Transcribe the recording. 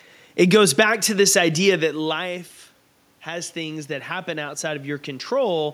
It goes back to this idea that life has things that happen outside of your control,